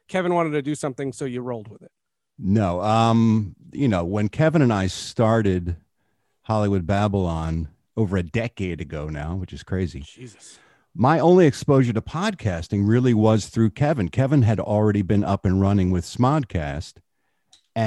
Kevin wanted to do something, so you rolled with it? No. Um, you know, when Kevin and I started Hollywood Babylon over a decade ago now, which is crazy. Jesus. My only exposure to podcasting really was through Kevin. Kevin had already been up and running with Smodcast,